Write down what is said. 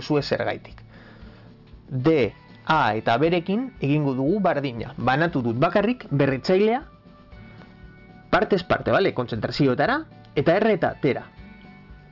duzu ez D, A eta berekin egingo dugu bardina. Banatu dut bakarrik berritzailea, partez parte, bale, kontzentrazioetara, eta erre eta tera.